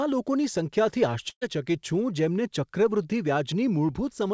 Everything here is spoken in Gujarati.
લોકોની સંખ્યાથી આશ્ચર્યચકિત છું, જેમને ચક્રવૃદ્ધિ વ્યાજની મૂળભૂત સમજ